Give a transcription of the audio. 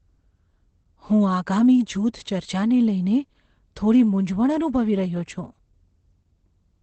હું આગામી જૂથ ચર્ચાને લઈને થોડી મૂંઝવણ અનુભવી રહ્યો છું.